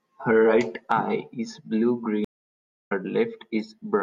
Her right eye is blue-green her left is